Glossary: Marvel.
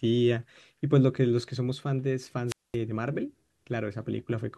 Y pues lo que los que somos fans de, fans de, de Marvel, claro, esa película fue